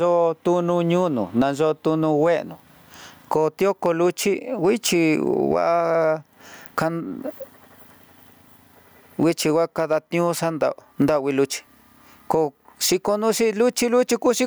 ñoo tu ñu ñuñuna yo'ó tunó ngueno, ko ti'ó koluxhi nguichí nguá, kan nguixhi va'a kadandió xandao ndanguiluxhi ko xhikoxhi luxhi kuxi